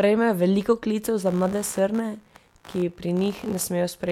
Prejmejo veliko klicev za mlade srne, ki ji pri njih ne smejo